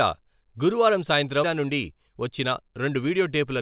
గురువారం సాయంత్రం నుండి వచ్చిన రెండు వీడియో టేపులను